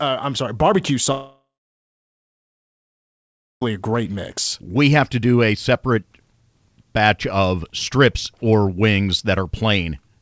uh, I'm sorry, barbecue sauce a great mix. We have to do a separate batch of strips or wings that are plain